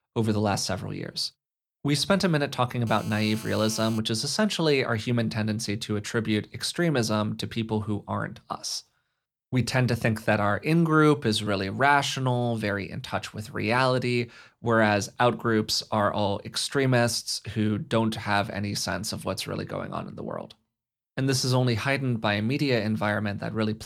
over the last several years. We spent a minute talking about naive realism, which is essentially our human tendency to attribute extremism to people who aren't us. We tend to think that our in group is really rational, very in touch with reality, whereas out groups are all extremists who don't have any sense of what's really going on in the world and this is only heightened by a media environment that really